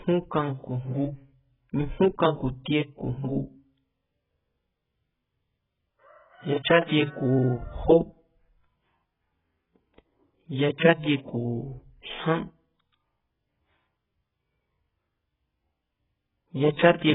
ñujúnkan ku̱ tie ku̱ ngu, yachátie ku̱ jó, yachátie ku̱ jyán, yachátie